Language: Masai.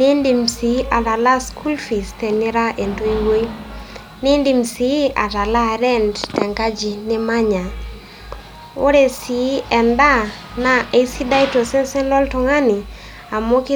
niindim sii atalaa school fees tenira entoiwuoi, niindim sii atalaa rent tenkaji nimanya. Ore sii endaa naa esidai tosesen loltung'ani amu